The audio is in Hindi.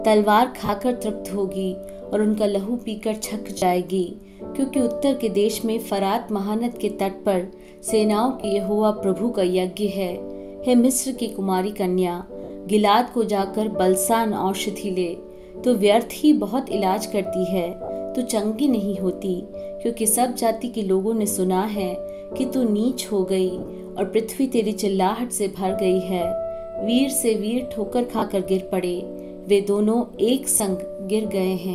तलवार खाकर तृप्त होगी और उनका लहू पीकर छक जाएगी क्योंकि उत्तर के देश में फरात महानद के तट पर सेनाओं के हुआ प्रभु का यज्ञ है हे मिस्र की कुमारी कन्या गिलाद को जाकर बलसान औषधि ले तो व्यर्थ ही बहुत इलाज करती है तो चंगी नहीं होती क्योंकि सब जाति के लोगों ने सुना है कि तू नीच हो गई और पृथ्वी तेरी चिल्लाहट से भर गई है वीर से वीर ठोकर खाकर गिर पड़े वे दोनों एक संग गिर गए